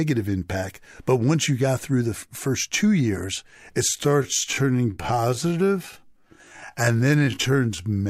negative impact. But once you got through the f- first two years, it starts turning positive, and then it turns